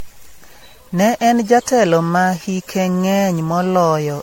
Ne en jatelo ma hike ng'eny moloyo